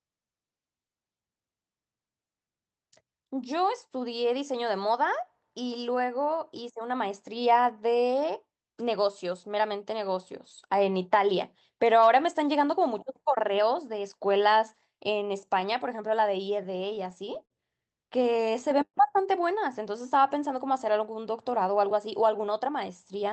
Yo estudié diseño de moda y luego hice una maestría de negocios, meramente negocios, ah, en Italia. Pero ahora me están llegando como muchos correos de escuelas en España, por ejemplo, la de IED y así, que se ven bastante buenas. Entonces estaba pensando como hacer algún doctorado o algo así, o alguna otra maestría